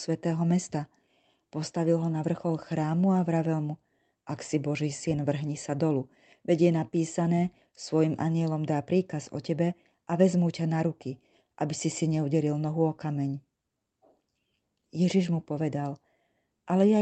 svetého mesta, postavil ho na vrchol chrámu a vravel mu, ak si Boží syn, vrhni sa dolu, veď je napísané, svojim anielom dá príkaz o tebe a vezmu ťa na ruky, aby si si neuderil nohu o kameň. Ježiš mu povedal, ale je